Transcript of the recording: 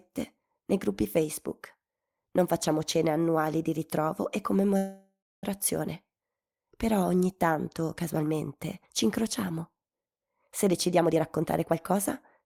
né gruppi Facebook non facciamo cene annuali di ritrovo e commemorazione. Però ogni tanto, casualmente, ci incrociamo. Se decidiamo di raccontare qualcosa,